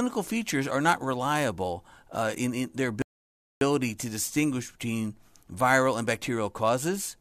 clinical features are not reliable uh, in, in their ability to distinguish between viral and bacterial causes